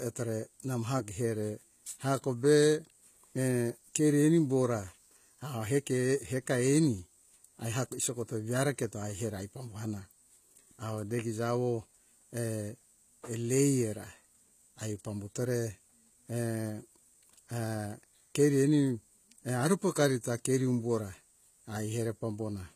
etore namo hakere hakove e keri enimbora au heke hekai eni aihako isogotevi hara keto hai pambuhena au degi jawo lae era ai pambutore keri eni e arufokari ta ke umbora ai ere pambuhona